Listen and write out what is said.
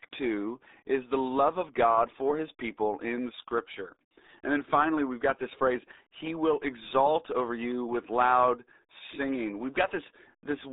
to is the love of God for his people in scripture. And then finally, we've got this phrase, he will exalt over you with loud singing. We've got this, this